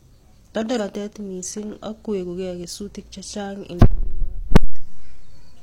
Toldol yotet missing ak weguu kesuutik chechang ingemin.